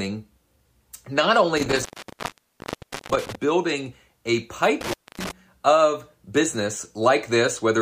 not only building a pipeline of business like this, whether